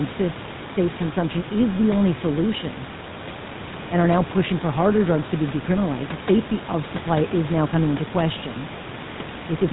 insists safe consumption is the only solution and are now pushing for harder drugs to be decriminalized, the safety of supply is now coming into question with this